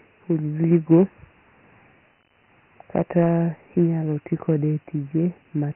osigo. Kata inyalo ti kode tije